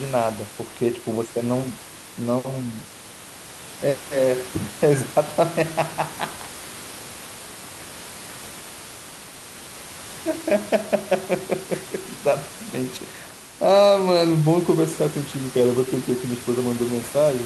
nada. Porque, tipo, você não, não É, exatamente. Exatamente. Ah, mano, bom conversar contigo, cara. Eu vou ter que ir aqui, minha esposa mandou mensagem,